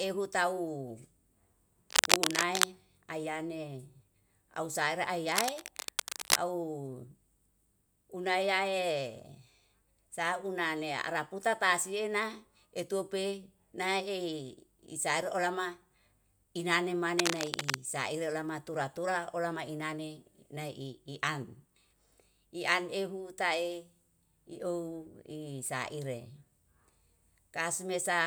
ehu tau unai ayane ausare ayane ausare ayai auw unaeyae sauna nea raputa tasiena etupe naei isar olama inane maneh nai saire olama tura-tura olama inane nai i i an. I an ehu tae ieu, isaire kasmesa